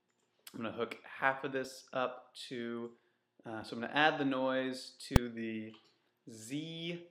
I'm going to hook half of this up to, uh, so I'm going to add the noise to the z